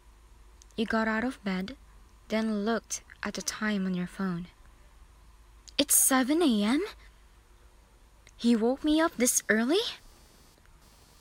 You got out of bed then looked at the time on your phone. It's 7 a.m.? He woke me up this early?